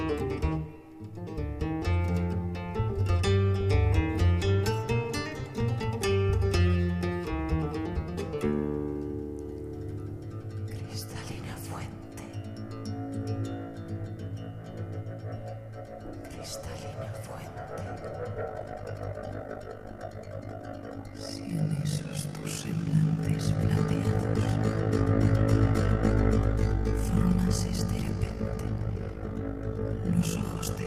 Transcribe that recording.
cristalina fuente. Siento